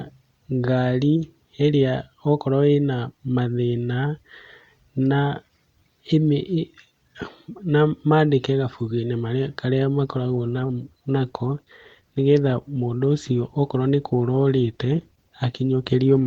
ngari ĩrĩa okorwo ĩna mathĩna, na maandĩke kabuku-inĩ karĩa makoragwo nako, nĩgetha mũndũ ũcio okorwo nĩ kũra orĩte akinyũkĩrio